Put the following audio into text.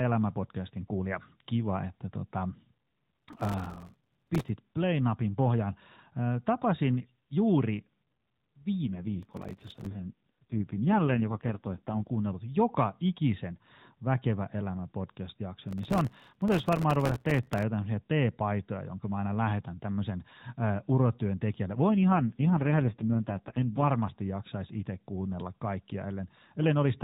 elämä podcastin kuulija. Kiva, että tota, äh, pistit play-napin pohjaan. Äh, tapasin juuri viime viikolla itse asiassa yhden tyypin jälleen, joka kertoo, että on kuunnellut joka ikisen Väkevä elämä podcast-jakson, niin se on, mutta jos varmaan ruveta teettää jotain t paitoja jonka mä aina lähetän tämmöisen äh, urotyön tekijälle. Voin ihan, ihan rehellisesti myöntää, että en varmasti jaksaisi itse kuunnella kaikkia, ellen, ellen olisi